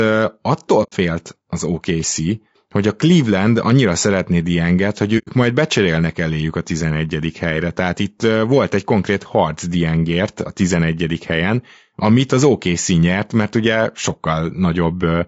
attól félt az OKC, hogy a Cleveland annyira szeretné Dienget, hogy ők majd becserélnek eléjük a 11. helyre. Tehát itt volt egy konkrét harc Diengért a 11. helyen, amit az OKC nyert, mert ugye sokkal nagyobb,